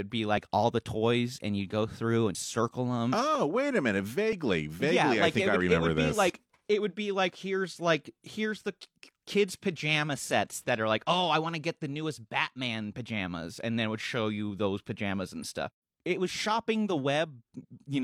it'd be like all the toys and you'd go through and circle them. Oh, wait a minute. Vaguely, vaguely, yeah, like I think would, I remember it would this. Be like it would be like here's like here's the kids pajama sets that are like oh I want to get the newest Batman pajamas, and then would show you those pajamas and stuff. It was shopping the web, you